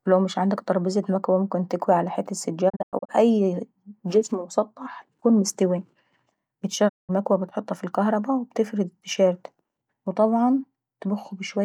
وممكن تكوي على حتة سجادي او أي جسم مسطح يكون مستوي. وتشغل المكوى وتحطها ف الكهرباه وتفرد التي شيرت وطبعا ترش عليهم شوية